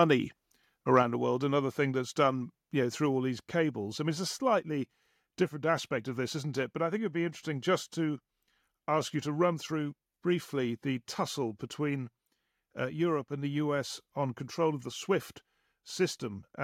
money around the world. Another thing that's done you know through all these cables. I mean, it's a slightly different aspect of this, isn't it? But I think it'd be interesting just to ask you to run through briefly the tussle between uh, Europe and the US on control of the SWIFT system.